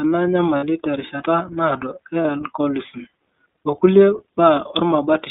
enaa enyamali terishata naado e alcoholism o kulie baa ormabarishoi.